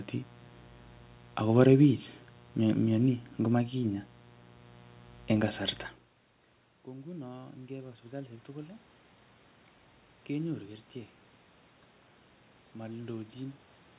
korotik. Ako bore biich myani, ngot makinyaa eng kasarta. Ko nguno kebo sipitalishek tugul, kenyoru kerichek, maloochin.